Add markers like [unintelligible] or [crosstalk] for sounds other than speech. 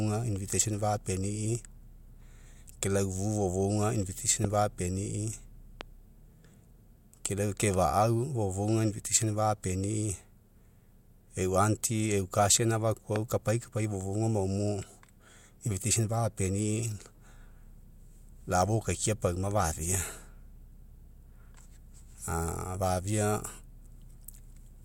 [unintelligible] fapeni, ke lau ufu'u fofouga [unintelligible] fapeni, ke lau ekefa; au fofouga [unintelligible] eu [unintelligible] afakuau kapai fofouga maoaimo, [unintelligible] fapeni, la'afou akakia pauma fafia. [hesitation] fafia,